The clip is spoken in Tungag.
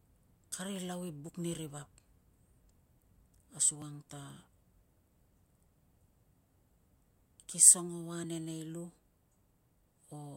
kari lau i buk ni ri vap. Asukang ta ki songo ua a ne nei lu, o